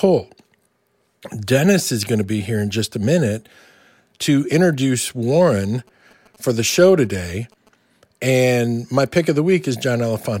Holt. Dennis is going to be here in just a minute to introduce Warren for the show today. And my pick of the week is John Elefante.